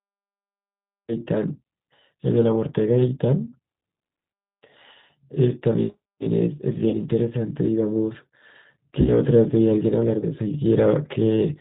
Gaitán, el de la muerte de Gaitán, Eh, también es, es bien interesante, digamos, que la otra vez veía a alguien hablar de eso y era que